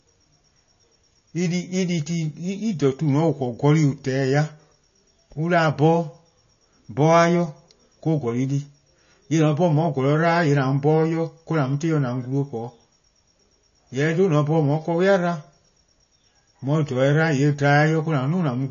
en di tu-klaba' :on 'ble-a gorkplu+ en tehn-a ya an 'da-dih-a bhumeh'. bhumeh'-a yor me-: gola-a di. :yee' :mor :an 'bhorn :on 'ye gola' 'dba 'yee' bhumeh-a or-: :an mu tehn-' :on 'ye glu po. :yee' :mor :an 'bhorn :on 'ye 'kehbeh' 'dba :an 'bhorn or ;ye :dhorbor' 'dba' :yee' :dhlen-a yor or-: :an mu-' 'duo: :on 'ye